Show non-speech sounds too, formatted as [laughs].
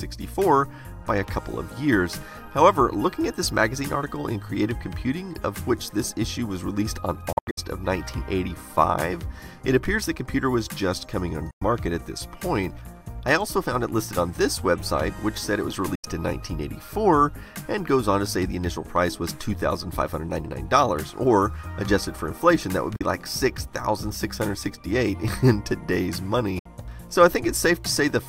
SX64 by a couple of years. However, looking at this magazine article in Creative Computing, of which this issue was released on August of 1985, it appears the computer was just coming onto market at this point. I also found it listed on this website, which said it was released in 1984, and goes on to say the initial price was $2,599, or adjusted for inflation, that would be like $6,668 [laughs] in today's money. So I think it's safe to say the